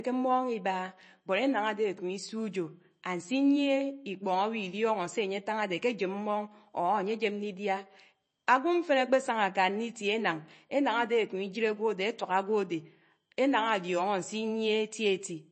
ké mmóñ íbáhá, bót énáñ ádé ákém'ísíò ujò ánsiyíé ikpóñ áwílíóñó sé ányé táñ ádé k'ájém mmóñ or ányéjém nídíá. Ágwo mfén ákpésáñá áká nn'ítié énáñ, énáñ ádé ákémí jiré ágwodé átwák ágwodé. Enáñ ádíóñó ánsiyíé étiéti